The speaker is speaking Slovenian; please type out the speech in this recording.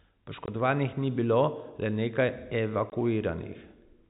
Poškodovanih ni bilo, le nekaj evakuiranih.